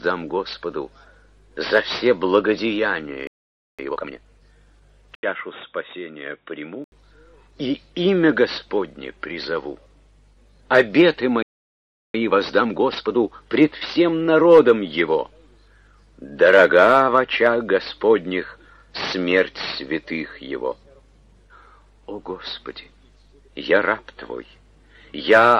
воздам Господу за все благодеяния Его ко мне? Чашу спасения приму и имя Господне призову обеты мои воздам Господу пред всем народом Его. Дорога в очах Господних смерть святых Его. О Господи, я раб Твой, я